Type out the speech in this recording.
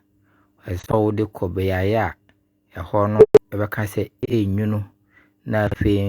hwɛ sɛ wo de bɛkɔ biaeɛ hɔ no yɛbɛka sɛ nwunu wɔ. Na afei